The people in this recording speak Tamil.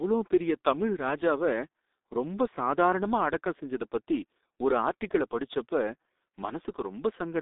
அவ்ளோ பெரிய தமிழ் ராஜாவ ரொம்பச் சாதாரணமா அடக்கம் செஞ்சதை பத்தி ஒரு ஆர்டிகிள படிச்சப்ப மனசுக்கு ரொம்ப சங்கடமா